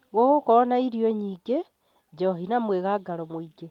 Gũgũkorwo na irio nyingĩ, njohi na mwĩgangaro muingi